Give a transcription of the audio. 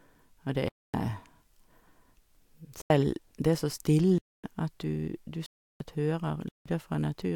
Og det er selv det er så stille at du du sett hører lyder fra